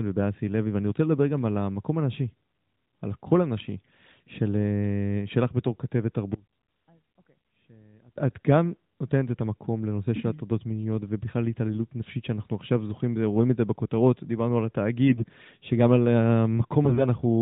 ובאסי לוי, ואני רוצה לדבר גם על המקום הנשי, על הקול הנשי של, אה, שלך בתור כתבת תרבות. אז אוקיי. שאת גם נותנת את המקום לנושא של הטרדות מיניות ובכלל להתעללות נפשית שאנחנו עכשיו זוכים, רואים את זה בכותרות, דיברנו על התאגיד, שגם על המקום הזה